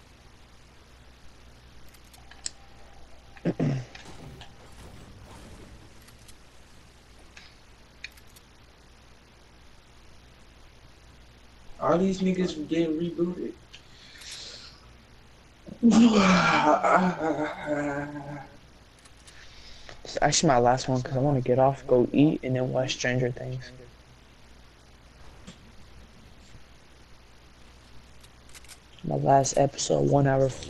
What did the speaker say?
All these niggas getting rebooted. it's actually my last one because I want to get off, go eat, and then watch Stranger Things. My last episode, one hour